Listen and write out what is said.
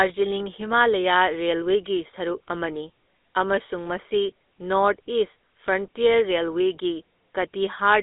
ꯗꯥꯔꯖꯤꯂꯤꯡ ꯍꯤꯃꯥꯂꯌ ꯔꯦꯜꯋꯦꯒꯤ ꯁꯔꯨꯛ ꯑꯃꯅꯤ, ꯑꯃꯁꯨꯡ ꯃꯁꯤ ꯅꯣꯔꯠ ꯏꯁ ꯐ꯭ꯔꯟꯇ꯭ꯌꯔ ꯔꯦꯜꯋꯦꯒꯤ ꯀꯇꯤꯍꯥꯔ